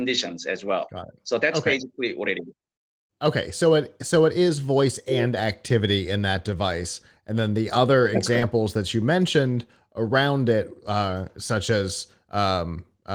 conditions as well. So that's okay. basically what it is. Okay, so it so it is voice and activity in that device, and then the other examples that you mentioned around it, uh, such as um,